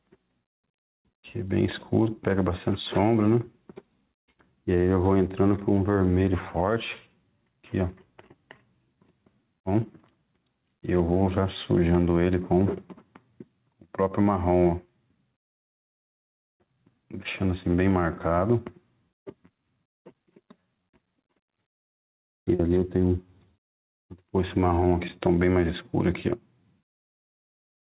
Que é bem escuro, pega bastante sombra, né? E aí eu vou entrando para um vermelho forte, aqui ó. Bom, e eu vou já sujando ele com o próprio marrom, ó. Deixando assim bem marcado. E ali eu tenho esse marrom aqui, tom bem mais escuro aqui, ó.